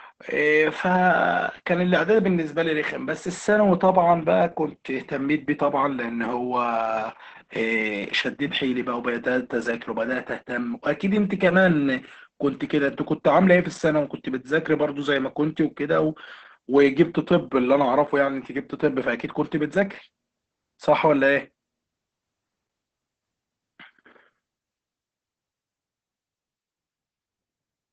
إيه، فكان الاعداد بالنسبه لي رخم بس الثانوي طبعا بقى كنت اهتميت بيه طبعا لان هو إيه، شديد حيلي بقى وبدات اذاكر وبدات اهتم واكيد انت كمان كنت كده انت كنت عامله ايه في الثانوي وكنت بتذاكري برضو زي ما كنت وكده و- وجبت طب اللي انا اعرفه يعني انت جبت طب فاكيد كنت بتذاكري صح ولا ايه